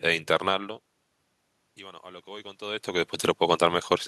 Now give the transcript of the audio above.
e internarlo. Y bueno, a lo que voy con todo esto, que después te lo puedo contar mejor si